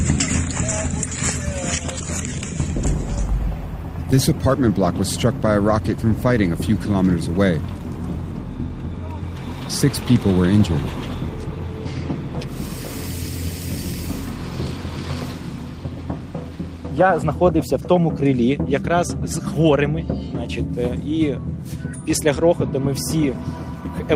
This apartment block was struck by a rocket from fighting a few kilometers away. Six people were injured. Я знаходився в тому крилі, якраз з хворими. Значить, І після грохоту ми всі